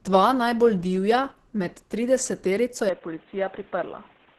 Dva najbolj divja med trideseterico je policija priprla.